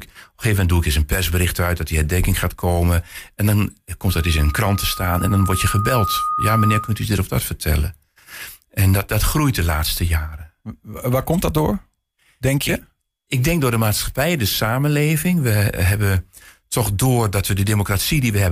op een gegeven moment doe ik eens een persbericht uit dat die herdenking gaat komen. En dan komt dat eens in een krant te staan en dan word je gebeld. Ja, meneer, kunt u dit of dat vertellen? En dat, dat groeit de laatste jaren. Waar komt dat door, denk je? Ik, denk door de maatschappij, de samenleving. We hebben toch door dat we de democratie die we hebben,